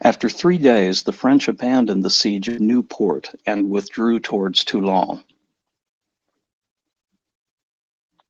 After three days the French abandoned the siege of Nieuwpoort and withdrew towards Toulon.